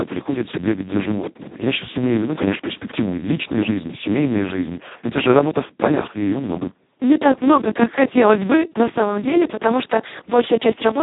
приходится бегать за животными? Я сейчас имею в виду, конечно, перспективу личной жизни, семейной жизни. Это же работа в полях, и ее много не так много, как хотелось бы на самом деле, потому что большая часть работы